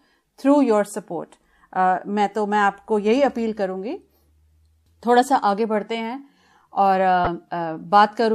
through your support. Uh, मैं तो मैं आपको यही अपील करूँगी थोड़ा सा आगे बढ़ते हैं और uh, बात